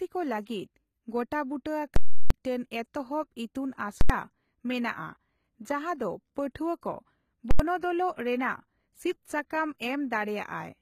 ᱠᱚ ᱞᱟᱹᱜᱤᱫ ᱜᱚᱴᱟᱵᱩᱴᱟᱹ ᱟᱠᱟᱱ ᱢᱤᱫᱴᱟᱝ ᱮᱛᱚᱦᱚᱵ ᱤᱛᱩᱱ ᱟᱥᱲᱟ ᱢᱮᱱᱟᱜᱼᱟ ᱡᱟᱦᱟᱸ ᱫᱚ ᱯᱟᱹᱴᱷᱣᱟᱹ ᱠᱚ ᱵᱚᱱᱚᱫᱚᱞᱚᱜ ᱨᱮᱱᱟᱜ ᱥᱤᱫ ᱥᱟᱠᱟᱢ ᱮᱢ ᱫᱟᱲᱮᱭᱟᱜᱼᱟᱭ ᱾